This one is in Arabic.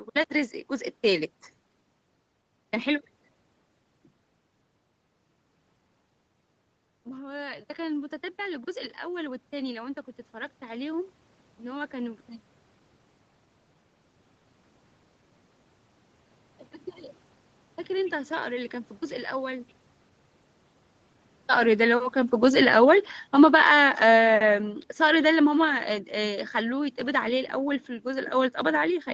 ولاد رزق الجزء الثالث كان حلو ما هو ده كان متتبع للجزء الاول والثاني لو انت كنت اتفرجت عليهم ان هو كان فاكر انت صقر اللي كان في الجزء الاول صقر ده اللي هو كان في الجزء الأول هما بقى آم، صقر ده اللي هما آه، آه، خلوه يتقبض عليه الأول في الجزء الأول اتقبض عليه خ-